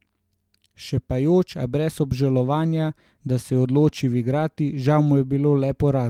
Šepajoč, a brez obžalovanja, da se je odločil igrati, žal mu je bilo le poraza.